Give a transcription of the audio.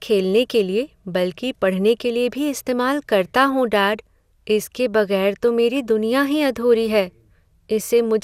खेलने के लिए बल्कि पढ़ने के लिए भी इस्तेमाल करता हूँ, डैड, इसके बगैर तो मेरी दुनिया ही अधूरी है। इसे